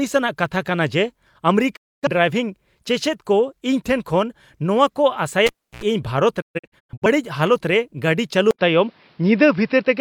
ᱟᱹᱲᱤᱥ ᱟᱱᱟᱜ ᱠᱟᱛᱷᱟ ᱠᱟᱱᱟ ᱡᱮ, ᱟᱢᱮᱨᱤᱠᱟ ᱰᱨᱟᱭᱵᱷᱤᱝ ᱪᱮᱪᱮᱫ ᱠᱚ ᱤᱧ ᱴᱷᱮᱱ ᱠᱷᱚᱱ ᱱᱚᱣᱟ ᱠᱚ ᱟᱥᱟᱭᱟ ᱤᱧ ᱵᱷᱟᱨᱚᱛ ᱨᱮ ᱵᱟᱹᱲᱤᱡ ᱦᱟᱞᱚᱛᱨᱮ ᱜᱟᱹᱰᱤ ᱪᱟᱹᱞᱩ ᱛᱟᱭᱚᱢ ᱧᱤᱫᱟᱹ ᱵᱷᱤᱛᱟᱹᱨ ᱛᱮᱜᱮ